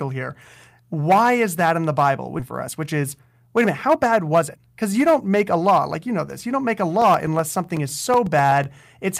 here. Why is that in the Bible? Which for us, which is, wait a minute, how bad was it? Because you don't make a law, like you know this, you don't make a law unless something is so bad it's